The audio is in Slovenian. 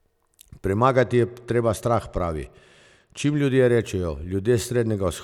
Premagati je treba strah, pravi: "Čim ljudje rečejo 'ljudje s Srednjega